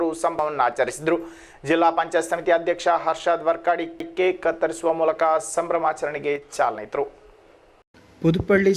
ಸಂಭ್ರಮವನ್ನು ಆಚರಿಸಿದರು ಜಿಲ್ಲಾ ಪಂಚಾಯತ್ ಸಮಿತಿ ಅಧ್ಯಕ್ಷ ಹರ್ಷಾದ್ ವರ್ಕಾಡಿ ಕೇಕ್ ಕತ್ತರಿಸುವ ಮೂಲಕ ಸಂಭ್ರಮಾಚರಣೆಗೆ ಚಾಲನೆ ಇತ್ತು ಪುದುಪಳ್ಳಿ